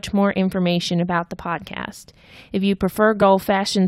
much more information about the podcast. If you prefer good old fashioned